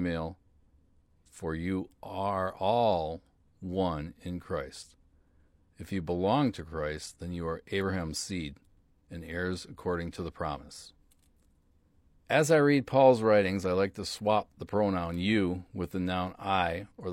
female, for you are all one in Christ. If you belong to Christ, then you are Abraham's seed and heirs according to the promise. As I read Paul's writings, I like to swap the pronoun you with the noun I or